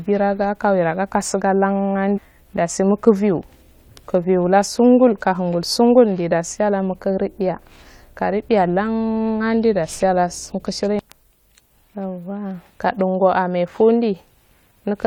ranga kawira ga kasiga lan andi dasi mukubiyu kubiya la sungul kahun gul sundul de dasi ala mukalul biya karu biya lann andi lasi hals muku shire yauwaa kading amefun di nakoha